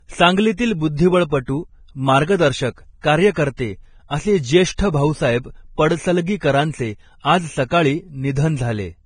सांगलीतील बुद्धिबळपटू मार्गदर्शक कार्यकर्ते असे ज्येष्ठ भाउसाहेब पडसलगीकरांचे आज सकाळी निधन झाले.